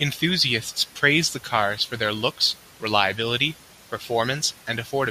Enthusiasts praise the cars for their looks, reliability, performance, and